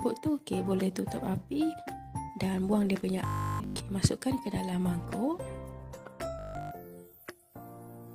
lembut tu, okey, boleh tutup api dan buang dia punya air. Okey, masukkan ke dalam mangkuk.